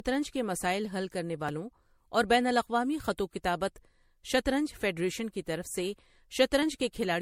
شطرنج کے مسائل حل کرنے والوں اور بین الاقوامی خط و کتابت شطرنج فیڈریشن کی طرف سے شطرنج کے کھلاڑیوں